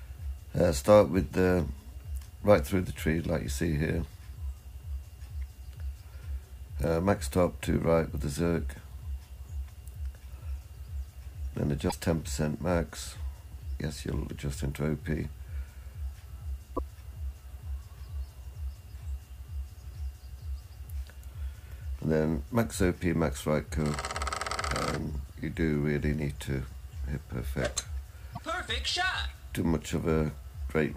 Uh, start with the right through the tree like you see here. Uh, max top to right with the Zerk. Then adjust 10% max. Yes, you'll adjust into OP. then max OP, max Ryko, um, you do really need to hit perfect. Perfect shot! Too much of a great